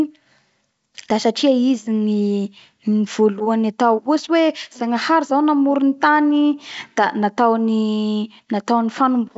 da satria izy ny ny voalohany atao ohatsy ho Zagnahary namory ny tany da nataony nataony fanomboha